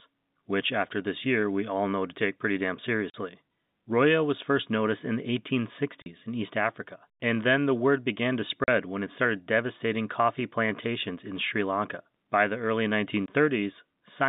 which after this year we all know to take pretty damn seriously. Roya was first noticed in the 1860s in East Africa, and then the word began to spread when it started devastating coffee plantations in Sri Lanka. By the early 1930s,